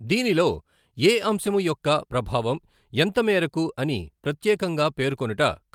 దీనిలో ఏ అంశము యొక్క ప్రభావం ఎంత మేరకు అని ప్రత్యేకంగా పేర్కొనుట